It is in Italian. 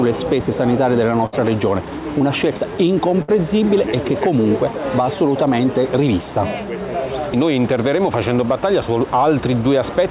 sulle spese sanitarie della nostra regione. Una scelta incomprensibile e che comunque va assolutamente rivista. Noi interverremo facendo battaglia su altri due aspetti,